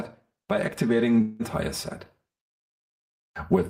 by activating entire set. With